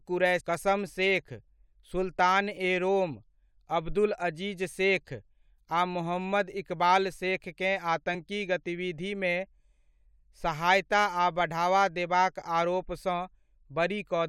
कुरैशी, कसम शेख, सुल्तान ए रोम, अब्दुल अजीज शेख आ मोहम्मद इकबाल शेखकेँ आतङ्की गतिविधिमे सहायता आ बढ़ावा देबाक आरोपसँ बरी कऽ